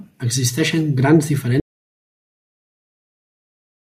existeixen grans diferències